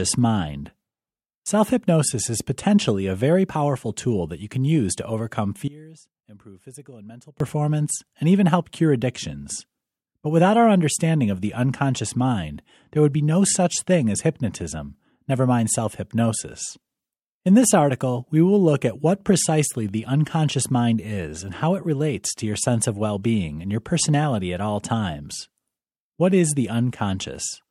mind? Self hypnosis is potentially a very powerful tool that you can use to overcome fears, improve physical and mental performance, and even help cure addictions. But without our understanding of the unconscious mind, there would be no such thing as hypnotism, never mind self hypnosis. In this article, we will look at what precisely the unconscious mind is and how it relates to your sense of well being and your personality at all times. What is the unconscious?